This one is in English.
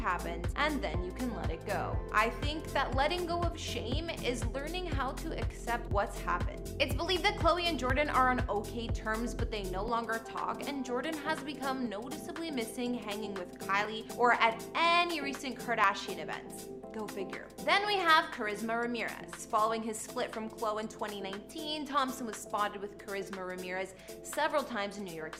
happened and then you can let it go. I think that letting go of shame is learning how to accept what's happened. It's believed that Khloe and Jordyn are on okay terms, but they no longer talk, and Jordyn has become noticeably missing hanging with Kylie or at any recent Kardashian events. Go figure. Then we have Charisma Ramirez. Following his split from Khloe in 2019, Thompson was spotted with Charisma Ramirez several times in New York